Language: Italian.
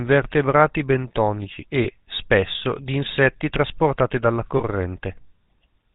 invertebrati bentonici e, spesso, di insetti trasportati dalla corrente.